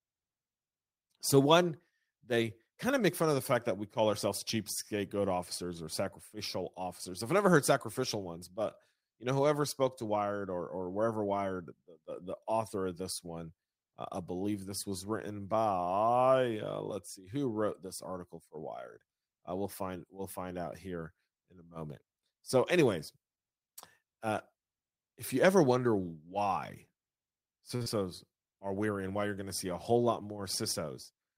So, one, they kind of make fun of the fact that we call ourselves cheap goat officers or sacrificial officers. I've never heard sacrificial ones, but you know, whoever spoke to Wired or, or wherever Wired, the, the, the author of this one, uh, I believe this was written by, uh, let's see, who wrote this article for Wired? Uh, we'll find we'll find out here in a moment. So, anyways, uh, if you ever wonder why CISOs are weary and why you're going to see a whole lot more CISOs